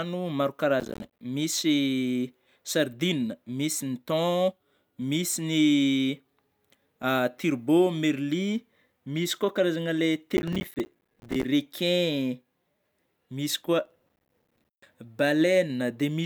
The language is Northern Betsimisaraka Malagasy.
rano ,maro karazany misy sardine, misy ny thon, misy ny turbo, merlie ,misy koa karazana le telo nify eh de requin, misy koa balène ,de misy